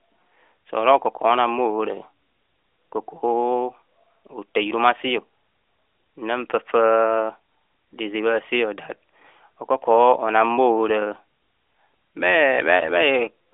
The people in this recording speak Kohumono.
soro koko nam bhohora okokor otar hirumasi nnan fafaaa rezeb ase jat okoko ona maohora bha bha hekpa